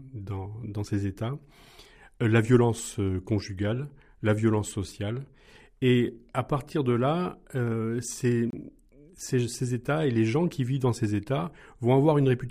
dans, dans ces États, la violence conjugale, la violence sociale. Et à partir de là, ces, ces États et les gens qui vivent dans ces États vont avoir une